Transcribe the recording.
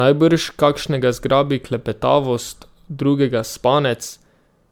Najbrž kakšnega zgrabi klepetavost, drugega spanec,